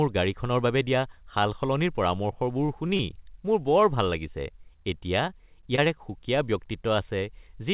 মোৰ গাড়ীখনৰ বাবে দিয়া সালসলনিৰ পৰামৰ্শবোৰ শুনি মোৰ বৰ ভাল লাগিছে। এতিয়া ইয়াৰ এক সুকীয়া ব্যক্তিত্ব আছে